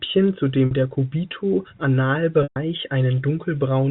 Weibchen zudem der Cubito-Anal-Bereich einen dunkelbraunen